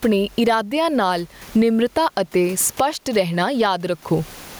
ਆਪਣੇ ਇਰਾਦਿਆਂ ਨਾਲ ਨਿਮਰਤਾ ਅਤੇ ਸਪੱਸ਼ਟ ਰਹਿਣਾ ਯਾਦ ਰੱਖੋ।